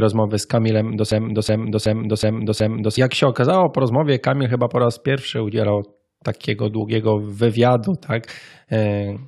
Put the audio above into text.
rozmowy z Kamilem do jak się okazało po rozmowie, Kamil chyba po raz pierwszy udzielał takiego długiego wywiadu tak, e,